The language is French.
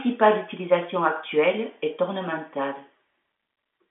principale utilisation actuelle est ornementale.